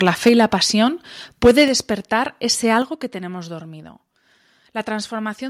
la fe y la pasión, puede despertar ese algo que tenemos dormido. La transformación